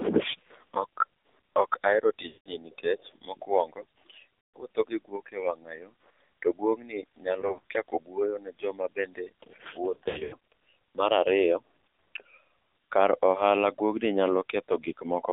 Ok ahero tijni nikech mokwongo, kawuotho gi guok e wang'ayo to guogni nyalo chako gweyo ne joma bende wuothe yo. Mar ariyo, kar ohala guogni nyalo ketho gikmoko